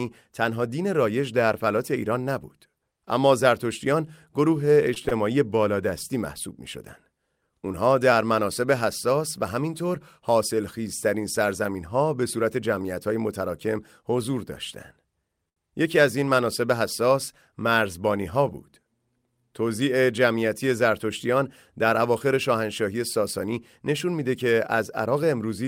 تنها دین رایج در فلات ایران نبود. اما زرتشتیان گروه اجتماعی بالادستی محسوب می شدند. اونها در مناسب حساس و همینطور حاصل خیزترین سرزمین ها به صورت جمعیت های متراکم حضور داشتند. یکی از این مناسب حساس مرزبانی ها بود. توضیع جمعیتی زرتشتیان در اواخر شاهنشاهی ساسانی نشون میده که از عراق امروزی